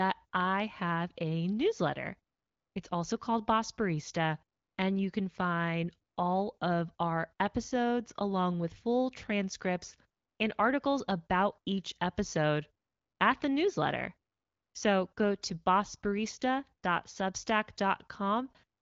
that I have a newsletter. It's also called Boss Barista, and you can find all of our episodes along with full transcripts and articles about each episode at the newsletter. So go to bossbarista.substack.com